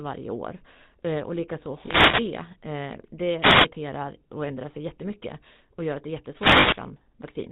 varje år. Eh, och likaså HIV. Eh, det muterar och ändrar sig jättemycket. Och gör att det är jättesvårt att ta fram vaccin.